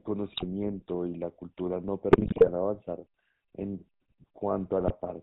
conocimiento y la cultura no permitían avanzar en cuanto a la